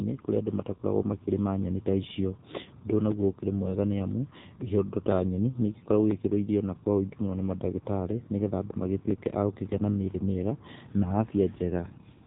kũrĩa matakoragwa makĩrĩma nyeni ta icio, ũndũ ũyũ ũkĩrĩmwega nĩamu indo ta nyeni nĩikoragwo na ũteithio mũno kwĩ madagĩtarĩ nĩgetha magĩkorwe magũtuĩka na mĩrĩ mĩega na afya njega.